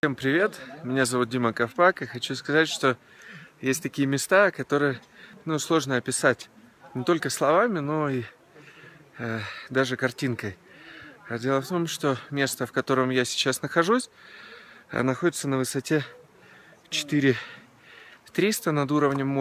Всем привет! Меня зовут Дима Ковпак и хочу сказать, что есть такие места, которые ну, сложно описать не только словами, но и э, даже картинкой. А дело в том, что место, в котором я сейчас нахожусь, э, находится на высоте 4300 над уровнем